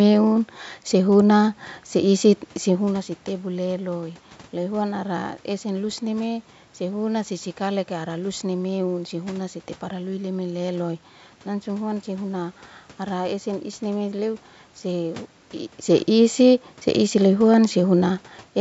meun sefuna seisis sehuna sitebu leloy. Lehuan ara esen lusneme sefuna sesekalika ara lusne meun. Sihuana setepara lui meleloy. Langsung huan sefuna ara esen isneme leu seisi, seisi leihuan sihuna